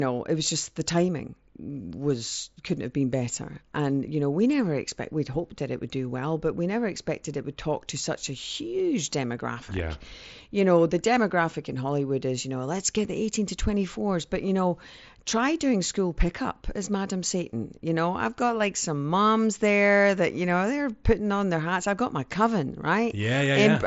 know it was just the timing was couldn't have been better. And you know, we never expect we'd hoped that it would do well, but we never expected it would talk to such a huge demographic. Yeah. You know, the demographic in Hollywood is, you know, let's get the 18 to 24s, but you know, try doing school pickup as Madam Satan. You know, I've got like some moms there that, you know, they're putting on their hats. I've got my coven, right? Yeah, yeah, In, yeah.